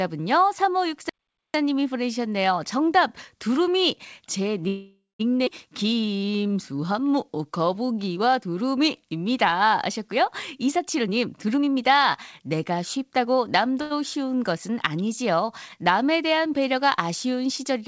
정답은요. 3564님이 보내셨네요 정답, 두루미. 제 닉네임이 김수한무 거북이와 두루미입니다. 아셨고요. 2475님, 두루미입니다. 내가 쉽다고 남도 쉬운 것은 아니지요. 남에 대한 배려가 아쉬운 시절이라